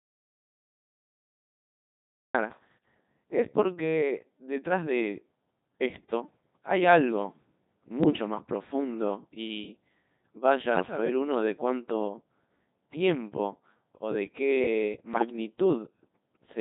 persona perdonar, es porque detrás de esto hay algo mucho más profundo y vaya a saber uno de cuánto tiempo o de qué magnitud